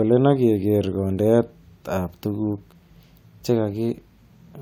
ak kegeer kondeetab tuguk che kakingolngol.